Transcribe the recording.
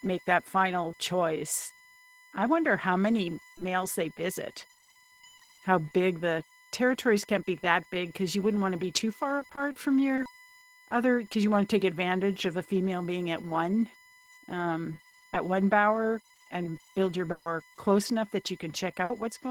make that final choice? I wonder how many males they visit, how big the territories can't be that big because you wouldn't want to be too far apart from your other because you want to take advantage of a female being at one um, at one bower and build your bower close enough that you can check out what's